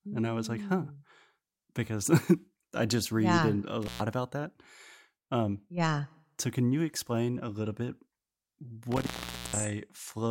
Mm-hmm. And I was like, huh, mm. because I just read yeah. a lot about that. Um, yeah. So, can you explain a little bit what by flow